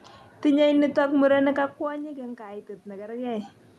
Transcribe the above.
Tinyei nitok murenik ak kwonyik eng' kaitet nekerkei